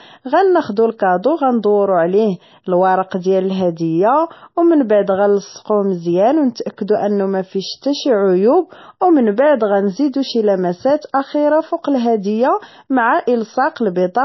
غانخدو الكادر غندورو عليه الورق ديال الهدية و من بعد غنلصقوه مزيان و نتأكدو انه مافيهش تاشي عيوب و من بعد غنزيدو شي لمسات اخرى فوق الهدية مع الصاق البطاقة